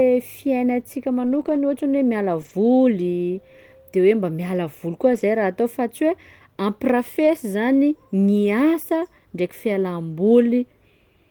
fiainatsika manokany ohatsy ny hoe miala voly de hoe mba miala voly koa zay raha atao fa tsy hoe ampirafesy zany gny asa ndraiky fialam-boly.